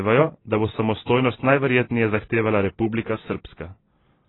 da bo samostojnost najverjetneje zahtevala Republika srbska.